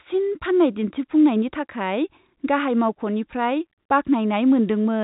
साबसिन फाननाय दिन्थिफुंनायनि थाखाय गाहाय मावख'निफ्राय बाख्नायनाय मोनदोंमोन।